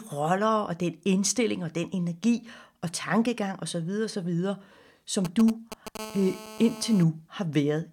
roller og den indstilling og den energi og tankegang osv. Så videre, og så videre, som du øh, indtil nu har været